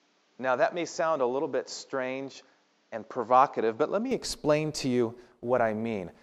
Now, that may sound a little bit strange and provocative, but let me explain to you what I mean.